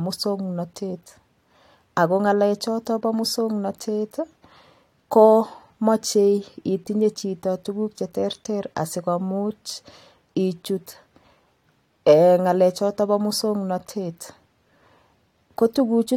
musongnotet ako ng'alek choto bo musongnotet ko machei itinye chito tukuk che ter ter asikomuch ichut ngalechoto bo musongnotet ko tukuchuto